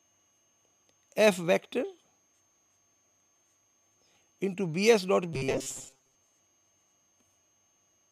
f vector into bs dot bs